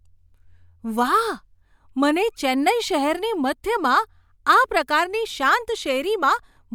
વાહ! મને ચેન્નાઈ શહેરની મધ્યમાં આ પ્રકારની શાંત શેરીમાં